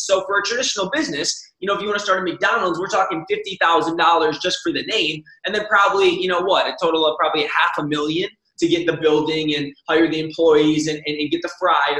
So for a traditional business, you know, if you want to start a McDonald's, we're talking fifty thousand dollars just for the name, and then probably you know what, a total of probably half a million to get the building and hire the employees and, and, and get the fryer